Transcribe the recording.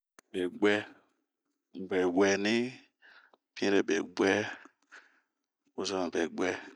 Be buɛni, pinre be buɛ, wozoma be buɛ.